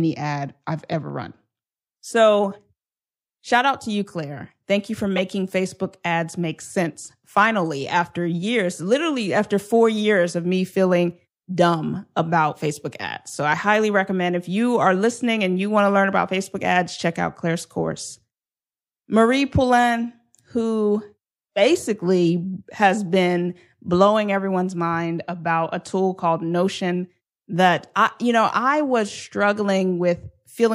any ad I've ever run. So shout out to you, Claire. Thank you for making Facebook ads make sense. Finally, after years, literally after four years of me feeling dumb about Facebook ads. So I highly recommend if you are listening and you want to learn about Facebook ads, check out Claire's course. Marie Poulin, who basically has been blowing everyone's mind about a tool called Notion that I, you know, I was struggling with feeling